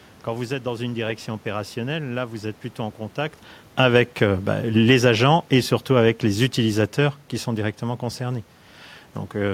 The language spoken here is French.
Quand vous êtes dans une direction opérationnelle, là, vous êtes plutôt en contact avec euh, bah, les agents et surtout avec les utilisateurs qui sont directement concernés. Donc euh,